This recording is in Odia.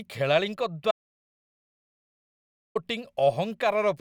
ଖେଳାଳିଙ୍କ ଦ୍ୱାରା ଶୋବୋଟିଂ ଅହଙ୍କାରର